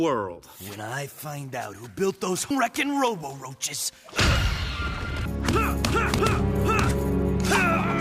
world. When I find out who built those home-wrecking robo-roaches... Whoa!